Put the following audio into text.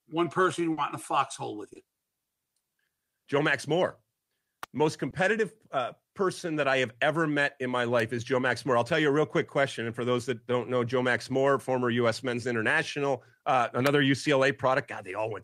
One person wanting a foxhole with you. Joe Max Moore, most competitive uh, person that I have ever met in my life is Joe Max Moore. I'll tell you a real quick question. And for those that don't know, Joe Max Moore, former U.S. Men's International, uh, another UCLA product. God, they all went